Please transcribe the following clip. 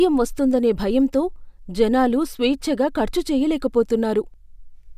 వస్తుందనే భయంతో జనాలు స్వేచ్ఛగా ఖర్చు చేయలేకపొతున్నారు.